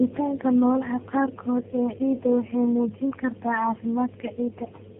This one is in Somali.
Jiritaanka noolaha qaarkood ee ciidda waxay muujin kartaa caafimaadka ciidda.